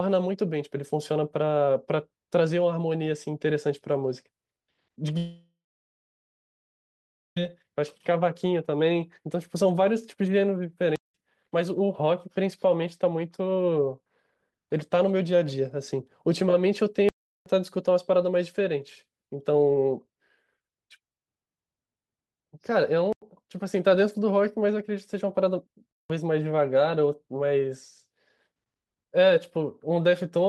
orna muito bem, tipo, ele funciona pra para trazer uma harmonia assim interessante pra música. De ukulele, acho que cavaquinho também. Então, tipo, são vários tipos de gêneros diferentes, mas o rock principalmente tá muito ele tá no meu dia a dia, assim. Ultimamente eu tenho tentado escutar umas paradas mais diferentes. Então, cara, é um, tipo assim, tá dentro do rock, mas eu acredito que seja uma parada talvez mais devagar ou mais É, tipo, um Deftones,